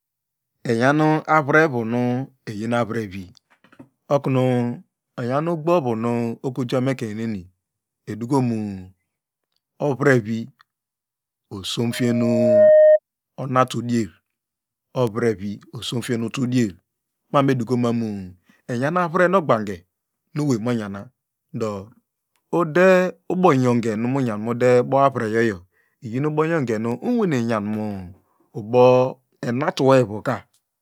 enyan avre vunum eyiri avrevi okunu enyam ogbovunu ojame keiny neni edukomu ovrevi osomfien onatu dier ovrevi osomfien utu dier maneduko nam eyan avre nogbange owey mon yana do ude ubongonge nu munyan ubo ade avreyo iyinu ubongonge nu unwane nya6mu ubo enatuno evuka